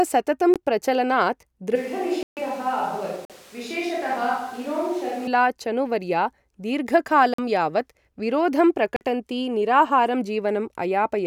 सततं प्रचलनात् दृढनिषेधः अभवत्, विशेषतः इरोम शर्मिला चनुवर्या दीर्घकालं यावत् विरोधं प्रकटन्ती, निराहारं जीवनम् अयापयत्।